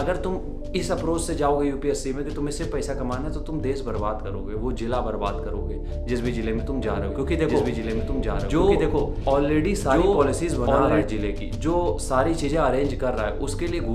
अगर तुम इस अप्रोच से जाओगे यूपीएससी में कि तुम्हें सिर्फ पैसा कमाना है तो तुम देश बर्बाद करोगे वो ज़िला बर्बाद करोगे जिस भी ज़िले में तुम जा रहे हो क्योंकि देखो जो ऑलरेडी सारी पॉलिसीज़ बना रहा है ज़िले की जो सारी चीज़ें अरेंज कर रहा है उसके लिए घूस